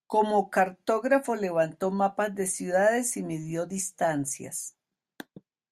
Como cartógrafo levantó mapas de ciudades y midió distancias.